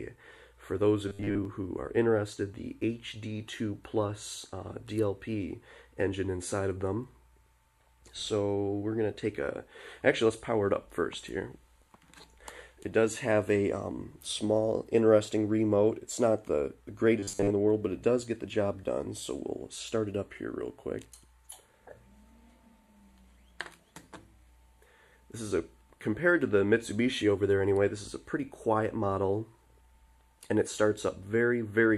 for those of you who are interested, the HD2 Plus uh, DLP engine inside of them. So we're going to take a, actually let's power it up first here. It does have a um, small, interesting remote. It's not the greatest thing in the world, but it does get the job done. So we'll start it up here real quick. This is a compared to the Mitsubishi over there anyway, this is a pretty quiet model. And it starts up very, very